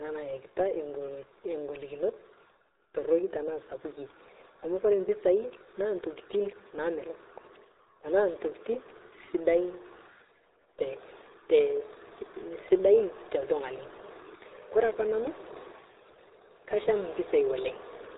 mpisai ashu golikinot sapukin amu ore mpisai naa ntokitin namelok enaaa ntokitin sidain too oltung'ani ore apa nanu naa kasham mpisai oleng